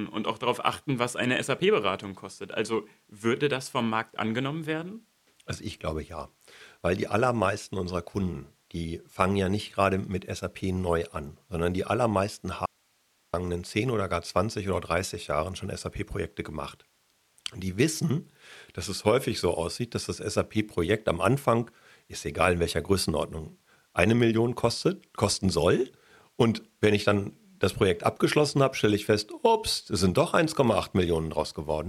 und auch darauf achten, was eine SAP-Beratung kostet. Also würde das vom Markt angenommen werden? Also ich glaube ja, weil die allermeisten unserer Kunden, die fangen ja nicht gerade mit SAP neu an, sondern die allermeisten haben vergangenen 10 oder gar 20 oder 30 Jahren schon SAP-Projekte gemacht. Die wissen, dass es häufig so aussieht, dass das SAP-Projekt am Anfang, ist egal in welcher Größenordnung, eine Million kostet, kosten soll. Und wenn ich dann das Projekt abgeschlossen habe, stelle ich fest, ups, es sind doch 1,8 Millionen draus geworden.